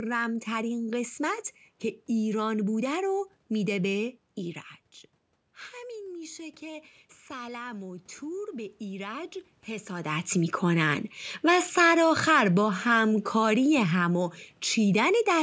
خرمترین قسمت که ایران بوده رو میده به ایرج همین میشه که سلم و تور به ایرج حسادت میکنن و سرآخر با همکاری هم و چیدن